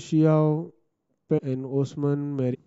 Shiau Pan and Osman Merican